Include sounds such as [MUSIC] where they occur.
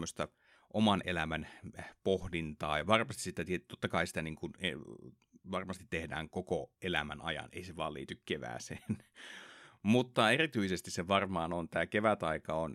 tämmöistä oman elämän eh, pohdintaa, ja varmasti sitä, totta kai sitä niin kuin, eh, varmasti tehdään koko elämän ajan, ei se vaan liity kevääseen. [LAUGHS] Mutta erityisesti se varmaan on, tämä kevätaika on